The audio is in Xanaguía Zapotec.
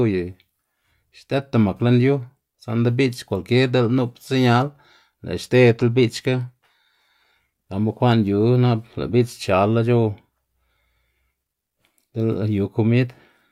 y xdedta mak lën yu, sa'nda biꞌch kwalkier di'l nu'p siñal, lë' xdedla biꞌchga gan bukwa'n yu na'p lë' biꞌch xchal- la c̲h̲ow di'l yu komid.